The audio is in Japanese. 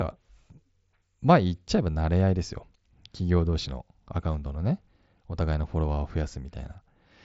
かまあ言っちゃえば慣れ合いですよ。企業同士のアカウントのね、お互いのフォロワーを増やすみたいな。